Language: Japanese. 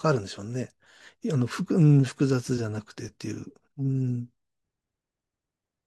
かるんでしょうね。いやあの、ふく、うん、複雑じゃなくてっていう。うん。